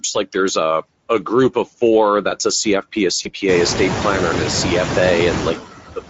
Like there's a, a group of four that's a CFP, a CPA, a state planner, and a CFA, and like the